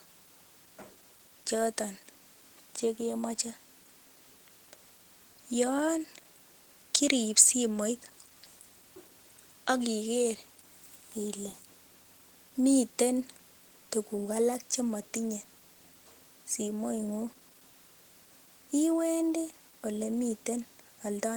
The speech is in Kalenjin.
choton Che kemoche yon kirib simoit ak iger ile miten tuguk alak Che motinye simoingung iwendi Ole miten